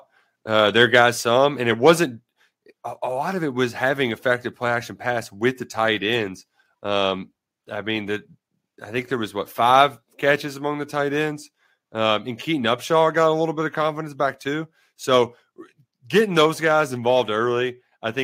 uh, there their guys some, and it wasn't a, a, lot of it was having effective play action pass with the tight ends. Um, I mean, that I think there was what five catches among the tight ends, um, and Keaton Upshaw got a little bit of confidence back too. So getting those guys involved early, I think,